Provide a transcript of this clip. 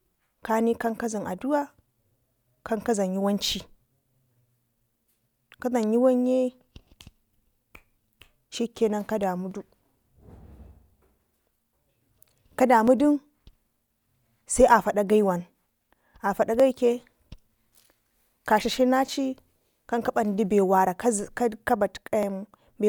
kani kan ka dlam addu'a kan ka dlam yuwanci, ka dlam yuyan ye shikke nan ka damudu kadamu dun shike nan sai afa da kai shike nan sai afadakai ka dladlunaci kanka bandi be wara kaza be